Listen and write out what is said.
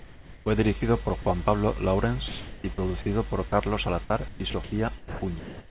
Fue dirigido por Juan Pablo Lawrence y producido por Carlos Salazar y Sofía Acuña.